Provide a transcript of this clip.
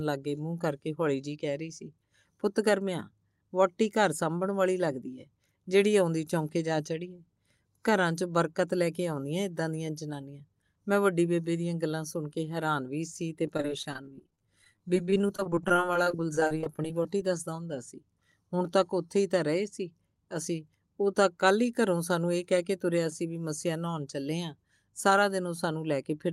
ਲਾਗੇ ਮੂੰਹ ਕਰਕੇ ਹੌਲੀ ਜੀ ਕਹਿ ਰਹੀ ਸੀ ਪੁੱਤ ਕਰਮਿਆ ਵਹੁਟੀ ਘਰ ਸੰਭਣ ਵਾਲੀ ਲੱਗਦੀ ਹੈ ਜਿਹੜੀ ਆਉਂਦੀ ਚੌਂਕੇ ਜਾ ਚੜੀ ਹੈ ਘਰਾਂ 'ਚ ਬਰਕਤ ਲੈ ਕੇ ਆਉਂਦੀਆਂ ਇਦਾਂ ਦੀਆਂ ਜਨਾਨੀਆਂ ਮੈਂ ਵੱਡੀ ਬੇਬੇ ਦੀਆਂ ਗੱਲਾਂ ਸੁਣ ਕੇ ਹੈਰਾਨ ਵੀ ਸੀ ਤੇ ਪਰੇਸ਼ਾਨ ਵੀ ਬੀਬੀ ਨੂੰ ਤਾਂ ਬੁੱਟਰਾਂ ਵਾਲਾ ਗੁਲਜ਼ਾਰੀ ਆਪਣੀ ਵਹੁਟੀ ਦੱਸਦਾ ਹੁੰਦਾ ਸੀ ਹੁਣ ਤੱਕ ਉੱਥੇ ਹੀ ਤਾਂ ਰਹੇ ਸੀ ਅਸੀਂ ਉਹ ਤਾਂ ਕੱਲ ਹੀ ਘਰੋਂ ਸਾਨੂੰ ਇਹ ਕਹਿ ਕੇ ਤੁਰਿਆ ਸੀ ਵੀ ਮਸਿਆ ਨਹਾਉਣ ਚੱਲੇ ਆ ਸਾਰਾ ਦਿਨ ਉਹ ਸਾਨੂੰ ਲੈ ਕੇ